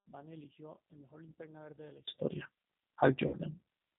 historia, Hal Jordan.